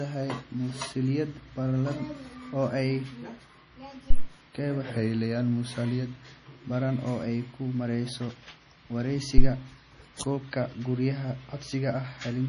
leedahay masuuliyad ballaaran oo ay ku maareyso diiwaangelinta, bixinta, iyo ilaalinta xuquuqda dhulka iyo guryaha. Ardhi House waxay fududeysaa habka codsiga iyo helitaanka